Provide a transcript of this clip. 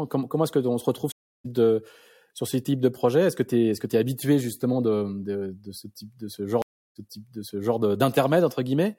comment, comment est-ce que qu'on se retrouve type de, sur ce type de projet Est-ce que tu es, est-ce que es habitué justement de, de, de, ce, type, de ce genre d'intermède, entre guillemets